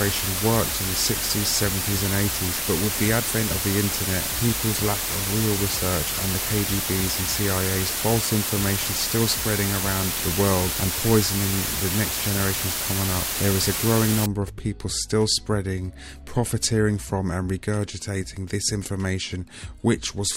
operation worked in the 60s, 70s and 80s, but with the advent of the internet, people's lack of real research and the KGB's and CIA's false information still spreading around the world and poisoning the next generation's coming up, there is a growing number of people still spreading, profiteering from and regurgitating this information which was